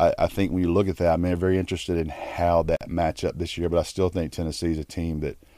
I, I, think when you look at that, I mean, am very interested in how that match up this year. But I still think Tennessee is a team that